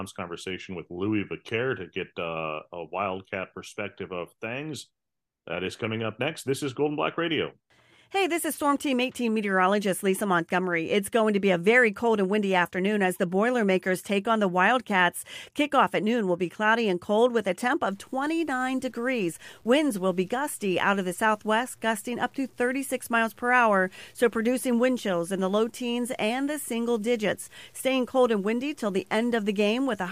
conversation with Louis Vaccher to get uh, a wildcat perspective of things. That is coming up next. This is Gold and Black Radio. Hey, this is Storm Team 18 meteorologist Lisa Montgomery. It's going to be a very cold and windy afternoon as the Boilermakers take on the Wildcats. Kickoff at noon will be cloudy and cold with a temp of 29 degrees. Winds will be gusty out of the southwest, gusting up to 36 miles per hour, so producing wind chills in the low teens and the single digits. Staying cold and windy till the end of the game with a